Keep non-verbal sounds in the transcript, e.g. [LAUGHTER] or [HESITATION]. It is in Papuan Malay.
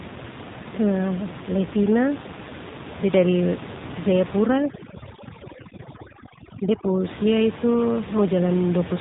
[HESITATION] levina de dari jayapura, de pu usia itu mau jalan dua puluh